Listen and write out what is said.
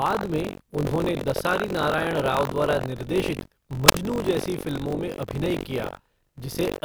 बाद में, उन्होंने दसारी नारायण राव द्वारा निर्देशित मजनू जैसी फिल्मों में अभिनय किया, जिसे